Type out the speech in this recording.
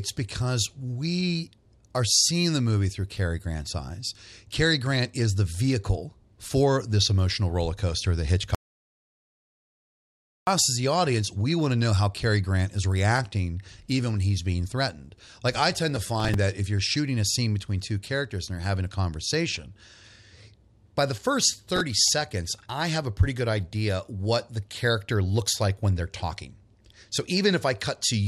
it's because we are seeing the movie through Cary Grant's eyes. Cary Grant is the vehicle for this emotional roller coaster that Hitchcock us as the audience, we want to know how Cary Grant is reacting even when he's being threatened. Like I tend to find that if you're shooting a scene between two characters and they're having a conversation, by the first 30 seconds, I have a pretty good idea what the character looks like when they're talking. So even if I cut to